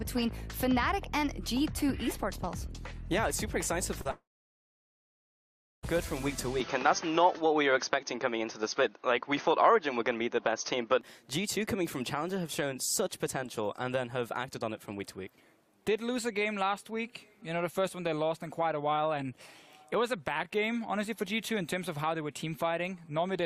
between Fnatic and G2 Esports Pulse. Yeah, super excited for that good from week to week, and that's not what we were expecting coming into the split. Like, we thought Origen were going to be the best team, but G2 coming from Challenger have shown such potential and then have acted on it from week to week. Did lose a game last week. You know, the first one they lost in quite a while, and it was a bad game, honestly, for G2 in terms of how they were team fighting. Normally, they're